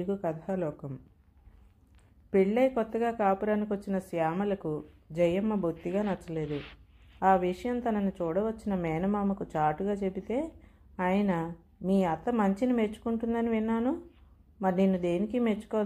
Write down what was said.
తెలుగు కథాలోకం పెళ్ళై కొత్తగా కాపురానికి వచ్చిన శ్యామలకు జయమ్మ బొత్తిగా నచ్చలేదు ఆ విషయం తనను చూడవచ్చిన మేనమామకు చాటుగా చెబితే ఆయన మీ అత్త మంచిని మెచ్చుకుంటుందని విన్నాను మరి నిన్ను దేనికి మెచ్చుకోదా